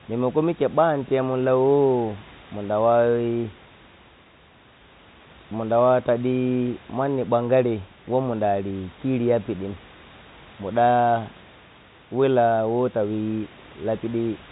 memakon mike ɓantemun la whe munda wawu munda wawu taɗi manni bangarei whe mundari kiri yapidin muda whe la whetawi lapidi